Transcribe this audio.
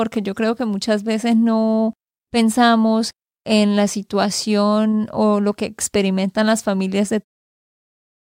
porque yo creo que muchas veces no pensamos en la situación o lo que experimentan las familias de todas las personas en el